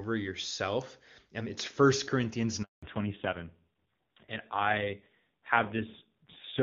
over yourself. Um, it's First Corinthians 27. And I have this so